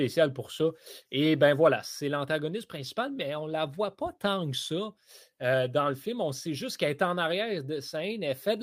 spécial pour ça. Et ben voilà, c'est l'antagoniste principal, mais on ne la voit pas tant que ça dans le film. On sait juste qu'elle est en arrière de scène, elle fait de